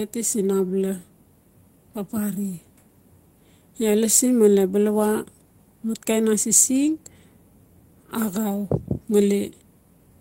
siin abala papare iaa lasi male balawa matkain asising axau ngali